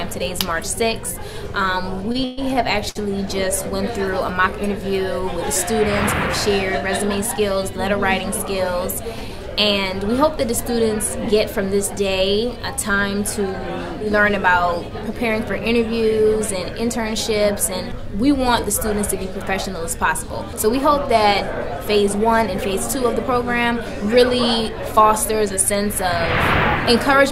Today is March 6th. Um, we have actually just went through a mock interview with the students. We've shared resume skills, letter writing skills, and we hope that the students get from this day a time to learn about preparing for interviews and internships. And we want the students to be professional as possible. So we hope that phase one and phase two of the program really fosters a sense of encouragement